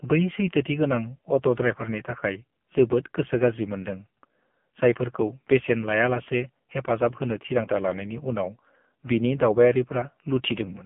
बै सैथोथि गोनां अट' ड्राइभारनि थाखाय जोबोद गोसो गाज्रि मोन्दों, जायफोरखौ बेसेन लायालासे हेफाजाब होनो थिरांथा लानायनि उनाव बिनि दावबायारिफ्रा लुथिदोंमोन।